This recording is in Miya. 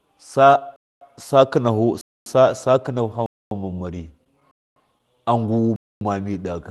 sa, sa kɨnahu hamba marmari angwu midi dahika